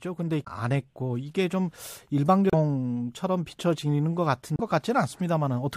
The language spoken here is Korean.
근데 안 했고 이게 좀 일방적인 소통처럼 비춰지는 것 같은데 것 같지는 않습니다만은 어떻게